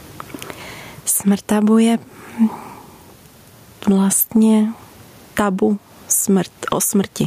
Smrt tabu je hm, vlastně tabu smrt, o smrti,